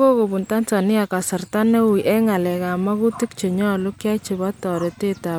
kokobuun Tanzania kasarta neuy en ng'alek ab makutiik chenyalu kyai chebo toreteed